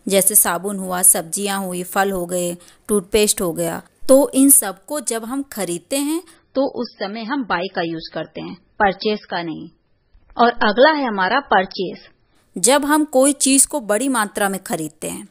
जैसे साबुन हुआ सब्जियां हुई फल हो गए टूथपेस्ट हो गया तो इन सब को जब हम ख़रीदते हैं तो उस समय हम बाय का यूज़ करते हैं परचेस का नहीं और अगला है हमारा परचेस जब हम कोई चीज़ को बड़ी मात्रा में ख़रीदते हैं